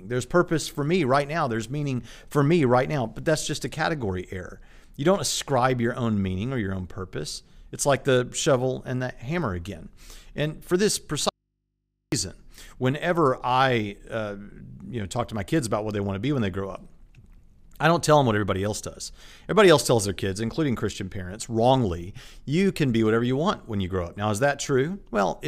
There's purpose for me right now. There's meaning for me right now. But that's just a category error. You don't ascribe your own meaning or your own purpose. It's like the shovel and the hammer again. And for this, precisely reason, whenever I, uh, you know, talk to my kids about what they want to be when they grow up, I don't tell them what everybody else does. Everybody else tells their kids, including Christian parents, wrongly, you can be whatever you want when you grow up. Now, is that true? Well,